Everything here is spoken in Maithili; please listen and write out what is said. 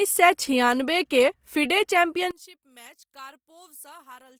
सए छिआनबे के फिडे चैम्पियनशिप मैच कार्पोवसँ हारल